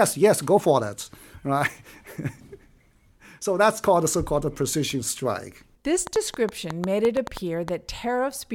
yes, go for that, right? so that's called a so-called a precision strike. This description made it appear that tariffs